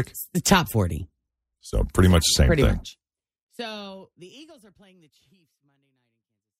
It's the top 40. So pretty much the same pretty thing. much. So the Eagles are playing the Chiefs Monday night in Kansas